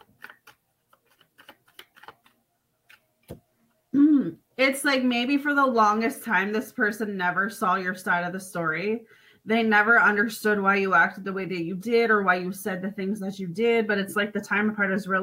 it's like maybe for the longest time this person never saw your side of the story they never understood why you acted the way that you did or why you said the things that you did but it's like the time apart has really